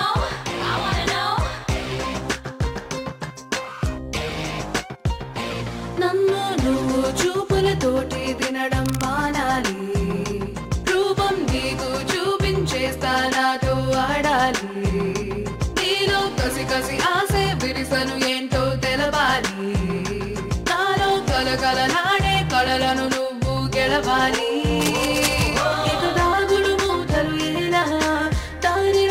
చేస్తా నాతో ఆడాలి నీలో కసి కసి ఆసే బిరిసను ఏంటో తెలవాలి నాలో నాడే కళలను నువ్వు గెలవాలి